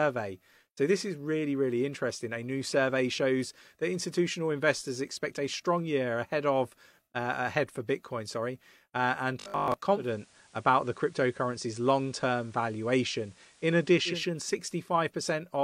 survey. So, this is really, really interesting. A new survey shows that institutional investors expect a strong year ahead of uh, ahead for Bitcoin, sorry, uh, and are confident about the cryptocurrency's long term valuation. In addition, 65%